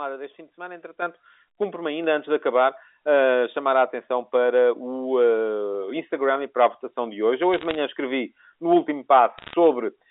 deste fim de semana. Entretanto, Cumpre-me ainda, antes de acabar, uh, chamar a atenção para o uh, Instagram e para a votação de hoje. Eu hoje de manhã escrevi no último passo sobre uh,